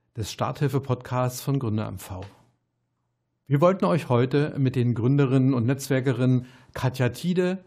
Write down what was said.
des Starthilfe-Podcasts von Gründer MV. Wir wollten euch heute mit den Gründerinnen und Netzwerkerinnen Katja Tiede,